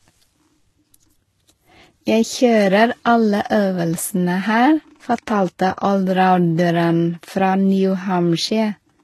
- Jeg kjører alle øvelsene her, fortalte allrounderen fra New Hampshire.